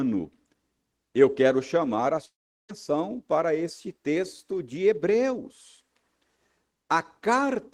ano, eu quero chamar a atenção para este texto de Hebreus. A carta